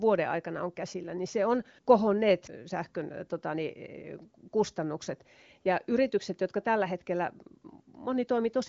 vuoden aikana on käsillä, niin se on kohonneet sähkön tota, niin, kustannukset. Ja yritykset, jotka tällä hetkellä, moni toimii tosi